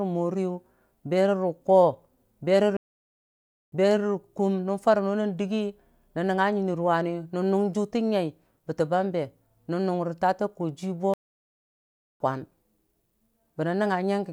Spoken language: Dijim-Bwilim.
moriyʊ berəko berə berə rə kum nən fare no nən dəgi nən nəngnga nyini rʊwani nən nʊng jutə nyang bətənbambe nən nungre taata kojiiyʊ bo kwan bənən nəngnga nyəngkə